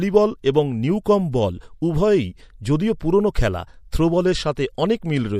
volleyball এবং নিউকম্ব বল উভয়ই, যদিও পুরানো খেলা, থ্রোবলের সাথে অনেক মিল